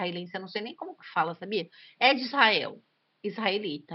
israelense, eu não sei nem como que fala, sabia? É de Israel, israelita,